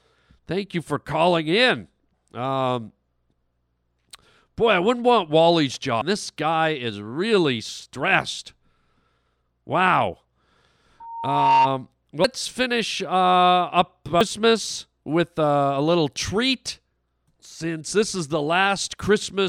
Thank you for calling in. Um, boy, I wouldn't want Wally's job. this guy is really stressed. Wow. Um, well, let's finish uh, up uh, Christmas with uh, a little treat since this is the last Christmas,